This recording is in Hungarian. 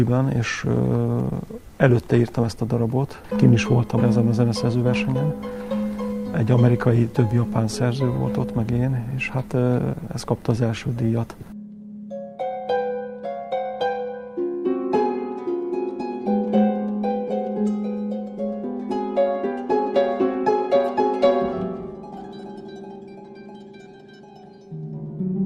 és előtte írtam ezt a darabot. Kin is voltam ezen a zeneszerző versenyen. Egy amerikai, több japán szerző volt ott, meg én, és hát ez kapta az első díjat.